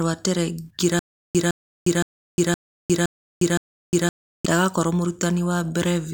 rwa teregirabu) ndagakorwo mũrutani wa Breville.